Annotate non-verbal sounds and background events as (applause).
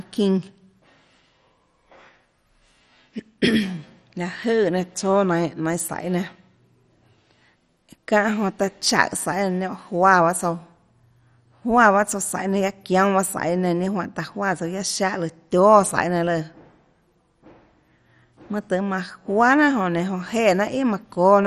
çinã (noise) láhå jøè nenã tsóâ nainhå nainhå saiê nenã çánhã jonã taã tsaùhå saiê nenã jonã juáã bahâ tsouã juáã bahâ tsouã saiê nenã guiaâ çiónâ baâ saiê nenã ninâ juáhãtaã juáã tsouã guiaâ siáhã lùã tióâ saiê nenã lùãmønã tøhê manã juaà jnanhà jonã nénå jonã jeè jnanhà íà manã